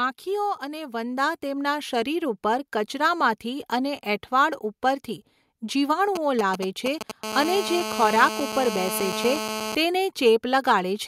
માખીઓ અને વંદા તેમના શરીર ઉપર કચરામાંથી અને એઠવાડ ઉપરથી જીવાણુંઓ લાવે છે અને જે ખોરાક ઉપર બેસે છે તેને ચેપ લગાડે